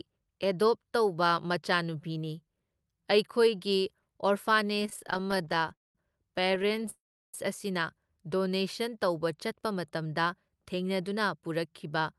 adopt ꯇꯧꯕ ꯃꯆꯥꯅꯨꯄꯤꯅꯤ, ꯑꯩꯈꯣꯏꯒꯤ ꯑꯣꯔꯐꯥꯅꯦꯖ ꯑꯃꯗ ꯄꯦꯔꯦꯟꯁ ꯑꯁꯤꯅ ꯗꯣꯅꯦꯁꯟ ꯇꯧꯕ ꯆꯠꯄ ꯃꯇꯝꯗ ꯊꯦꯡꯅꯗꯨꯅ ꯄꯨꯔꯛꯈꯤꯕ